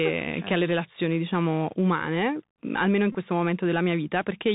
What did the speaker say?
che, okay. che alle relazioni, diciamo, umane, almeno in questo momento della mia vita, perché